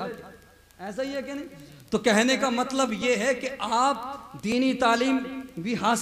झाके ऐसा ही है कि नहीं तो कहने का मतलब ये है कि आप दीनी तालीम भी हासिल